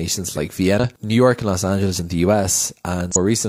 like Vienna, New York and Los Angeles in the US, and more